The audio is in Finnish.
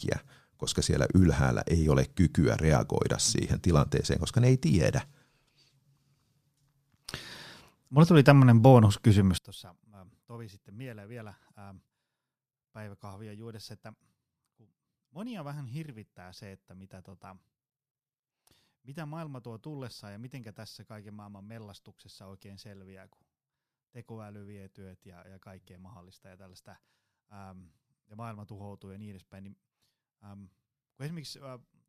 koska siellä ylhäällä ei ole kykyä reagoida siihen tilanteeseen, koska ne ei tiedä – Mulla tuli tämmöinen bonuskysymys tuossa tovi sitten mieleen vielä ää, päiväkahvia juodessa, että kun monia vähän hirvittää se, että mitä, tota, mitä maailma tuo tullessaan ja mitenkä tässä kaiken maailman mellastuksessa oikein selviää, kun tekoäly vie työt ja, ja kaikkea mahdollista ja tällaista, ja maailma tuhoutuu ja niin edespäin, niin äm, kun esimerkiksi